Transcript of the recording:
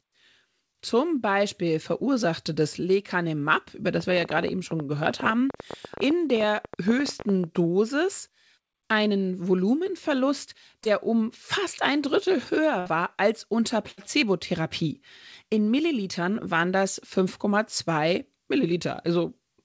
Zum Beispiel verursachte das Lecanemab, über das wir ja gerade eben schon gehört haben, in der höchsten Dosis einen Volumenverlust, der um fast ein Drittel höher war als unter Placebotherapie. In Millilitern waren das 5,2 Milliliter, also